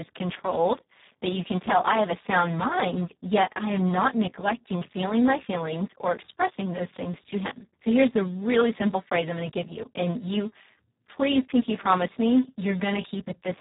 is controlled, that you can tell I have a sound mind, yet I am not neglecting feeling my feelings or expressing those things to him. So here's the really simple phrase I'm going to give you. And you, please, Pinky, promise me you're going to keep it this